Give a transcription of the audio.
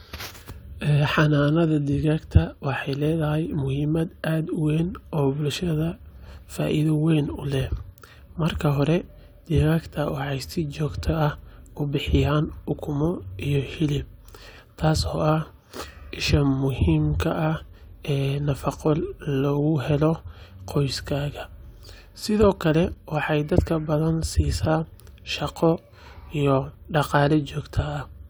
Xanaanaynta digaagga waxay leedahay muhiimad aad u weyn oo bulshada faa’iido weyn u leh. Marka hore, digaagga waxay si joogto ah u bixiyaan ukumo iyo hilib, taasoo ah isha muhiimka ah ee nafaqo loogu helo qoysaska. Sidoo kale, waxay dad badan siisaa shaqo iyo dhaqaale joogto ah,